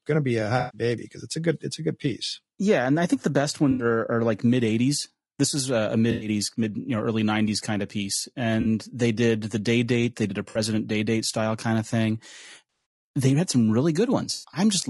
going to be a happy baby because it's a good it's a good piece. Yeah, and I think the best ones are are like mid '80s this is a, mid 80s mid you know early 90s kind of piece and they did the day date they did a president day date style kind of thing they had some really good ones i'm just